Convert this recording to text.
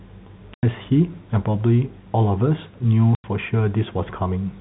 guess he and probably all of us knew for sure this was coming